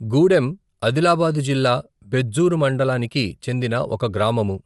గూడెం ఆదిలాబాదు జిల్లా బెజ్జూర్ మండలానికి చెందిన ఒక గ్రామము.